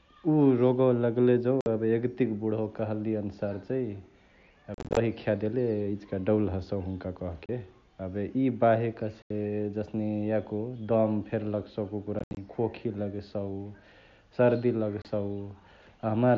रोगवा लगले जौ एबे यगतिक बुढवा कहली आनुसार चै एबे दही खियादेले यिचका डौल हसउ हुनका कहके । एबे इ बाहेक हसे जसने याको दम फेरी लगसउ कुकुरा नि, खोखी लगसउ, सर्दी लगसउ । हमार